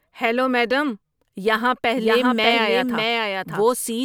Hello madam, یہاں پہلے میں آیا تھا۔ وہ سیٹ